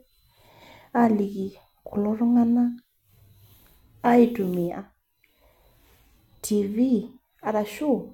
aliki kulo tung'anak aitumia Tv arashu